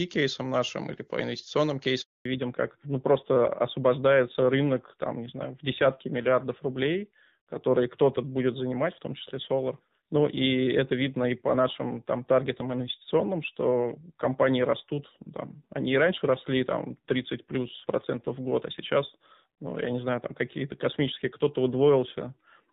кейсам нашим или по инвестиционным кейсам видим, как ну, просто освобождается рынок, там, не знаю, в десятки миллиардов рублей, которые кто-то будет занимать, в том числе Solar, ну и это видно и по нашим там таргетам инвестиционным, что компании растут, ну, там, они и раньше росли там 30 плюс процентов в год, а сейчас, ну я не знаю, там какие-то космические, кто-то удвоился